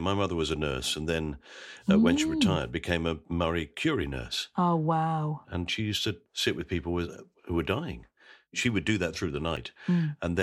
My mother was a nurse, and then uh, mm. when she hmm. retired, became a Marie Curie nurse. Oh wow! And she used to sit with people with, who were dying. She would do that through the night, mm. and